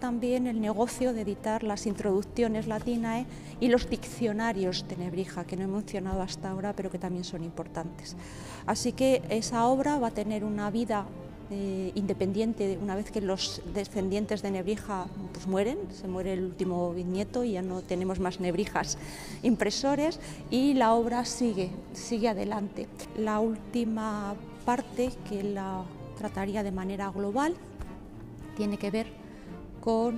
también el negocio de editar las introducciones latinae y los diccionarios de Nebrija, que no he mencionado hasta ahora, pero que también son importantes. Así que esa obra va a tener una vida eh, independiente una vez que los descendientes de Nebrija pues, mueren, se muere el último nieto y ya no tenemos más Nebrijas impresores y la obra sigue, sigue adelante. La última parte que la trataría de manera global tiene que ver con